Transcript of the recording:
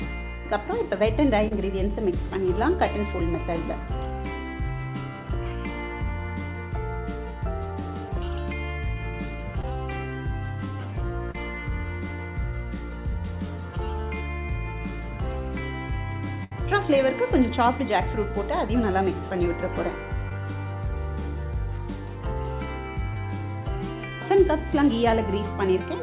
அதுக்கப்புறம் இப்போ wet and dry இன்கிரீடியன்ஸை மிக்ஸ் பண்ணிடலாம் கட் அண்ட் ஃபுல் மெத்தடில் எக்ஸ்ட்ரா ஃப்ளேவருக்கு கொஞ்சம் சாப்டு ஜாக் ஃப்ரூட் போட்டு அதையும் நல்லா மிக்ஸ் பண்ணி விட்டுற போகிறேன் டிஃபன் கப்ஸ்லாம் கீயால் கிரீஸ் பண்ணிருக்கேன்